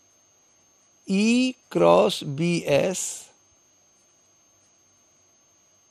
E cross BS